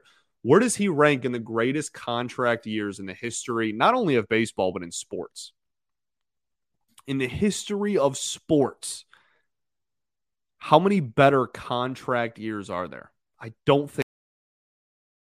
where does he rank in the greatest contract years in the history, not only of baseball, but in sports? In the history of sports, how many better contract years are there? I don't think